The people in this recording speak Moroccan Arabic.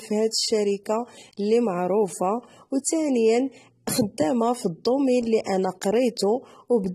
فهاد الشريكة لي معروفة أو تانيا خدامة فالضومين لي أنا قريتو أو